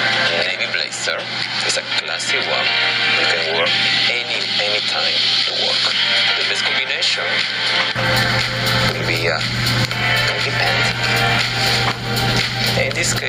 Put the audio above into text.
navy blazer a classy one you can work any any time to work. The best combination will be a khaki pant. In this